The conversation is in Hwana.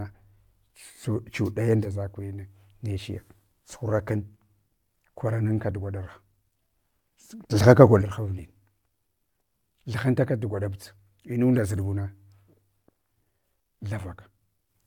chuɗanyanda zakuyi nechiya tsuhurakun kwarananka gwaɗa, thughaka gwaɗarha avlin, thughantakat gwaɗabdza, inundazuɗ buna thavaka,